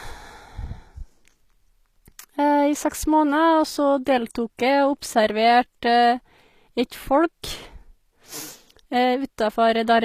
I seks måneder, og så deltok jeg og observerte et folk utafor Dar